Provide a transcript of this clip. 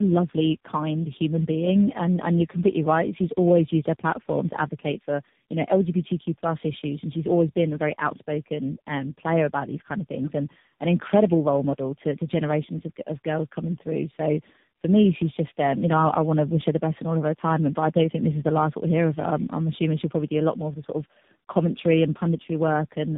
lovely, kind human being. And and you're completely right. She's always used her platform to advocate for, you know, LGBTQ plus issues. And she's always been a very outspoken um, player about these kind of things and an incredible role model to, to generations of, of girls coming through. So for me, she's just, um, you know, I, I want to wish her the best in all of her retirement, but I don't think this is the last we'll hear of her. I'm, I'm, assuming she'll probably do a lot more of the sort of commentary and punditry work, and,